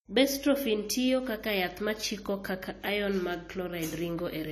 Bestrophin tiyo kaka yath ma chiko kaka ion mag chloride ringo e